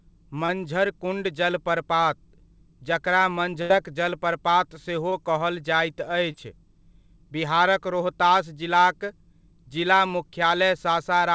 मंझर कुण्ड जलप्रपात, जकरा मंझरक जलप्रपात सेहो कहल जाइत अछि, बिहारक रोहतास जिलाक जिला मुख्यालय सासाराममे